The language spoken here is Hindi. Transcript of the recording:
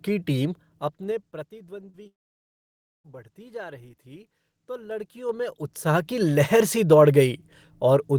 हॉकी टीम अपने प्रतिद्वंद्वी बढ़ती जा रही थी तो लड़कियों में उत्साह की लहर सी दौड़ गई और